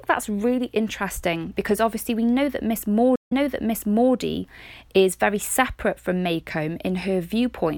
that's really interesting because obviously we know that Miss Maudie is very separate from Maycomb in her viewpoint.